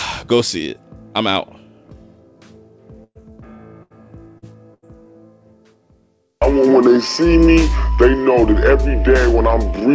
go see it. I'm out. when they see me, they know that every day when I'm